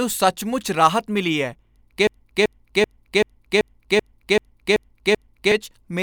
ਸੱਚਮੁੱਚ ਰਾਹਤ ਮਿਲੀ ਹੈ ਕਿ ਵਿੱਚ